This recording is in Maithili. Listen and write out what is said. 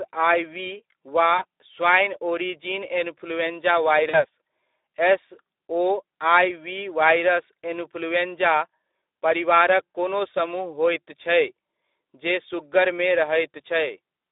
एसआइवी वा swine origin influenza virus, SOIV virus influenza परिवारक कोनो समूह होइत छै, जे सुग्गरमे रहैत छै।